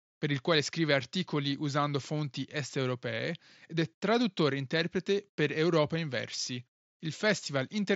per il quale scrive articoli usando fonti est europee, ed è traduttore e interprete per Europa in Versi, il Festival